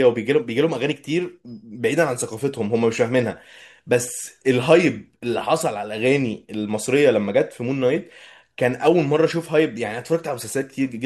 وبيجي لهم بيجي لهم اغاني كتير بعيدا عن ثقافتهم هم مش فاهمينها بس الهايب اللي حصل على الاغاني المصريه لما جت في مون نايت كان اول مره اشوف هايب يعني أنا اتفرجت على مسلسلات كتير